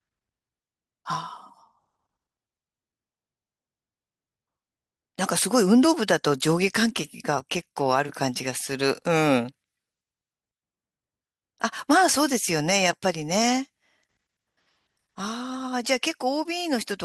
あーなんかすごい運動部だと上下関係が結構ある感じがする。うん。あ、まあそうですよね。やっぱりね。ああ、じゃあ結構 OB の人と